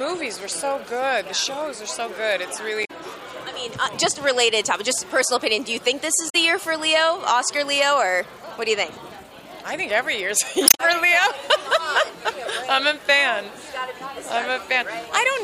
movies were so good. The shows are so good. It's really. I mean, uh, just related topic, just personal opinion. Do you think this is the year for Leo, Oscar Leo, or what do you think? I think every year's a for Leo. I'm a fan. I'm a fan. I don't